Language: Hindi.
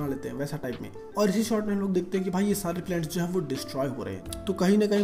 लेते हैं वैसा टाइप में और इसी शॉर्ट में लोग देखते हैं कि भाई ये सारे प्लैनेट्स जो है वो डिस्ट्रॉय हो रहे हैं तो कहीं ना कहीं